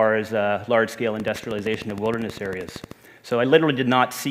far as uh, large scale industrialization of wilderness areas. So I literally did not